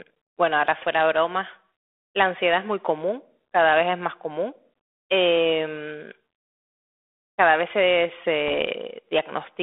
bueno, ahora fuera bromas, la ansiedad es muy común, cada vez es más común. Em, cada vez se, se, diagnostica